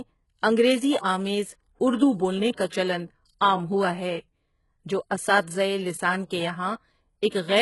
انگریزی آمیز اردو بولنے کا چلن عام ہوا ہے جو اساتذۂ لسان کے یہاں ایک غیر